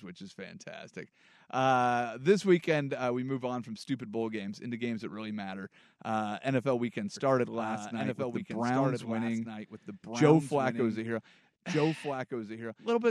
which is fantastic. Uh, this weekend uh, we move on from stupid bowl games into games that really matter. Uh, NFL weekend started last night with the Browns winning. Joe Flacco is a hero. A little bit